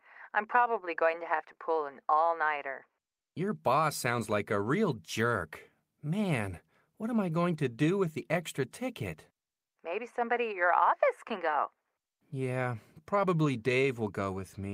I'm probably going to have to pull an all nighter. Your boss sounds like a real jerk. Man, what am I going to do with the extra ticket? Maybe somebody at your office can go. Yeah, probably Dave will go with me.